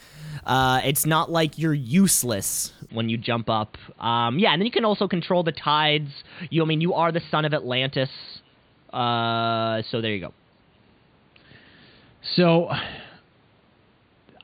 Uh, it's not like you're useless when you jump up. Um, yeah, and then you can also control the tides. You, I mean, you are the son of Atlantis. Uh, so there you go. So,